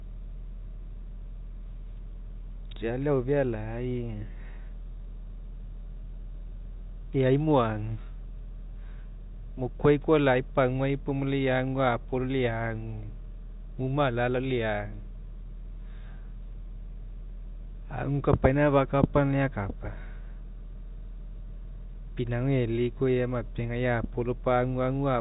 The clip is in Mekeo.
tsiale aofe ala'ai eaimo agu mokuai koa lai pagua puo lai agu a'apolo agu uma alalao lai agu kapaina fakapa aga lai akapa pinauga e'ele koa ea mapegai a'apolo puo agu